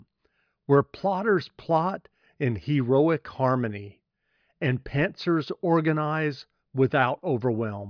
where plotters plot in heroic harmony and pantsers organize without overwhelm.